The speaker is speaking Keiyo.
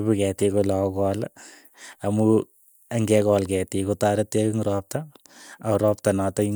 ketiik kole okool amu ng'ekool ketiik kotaretech eng' roopta, ako ropta natak ing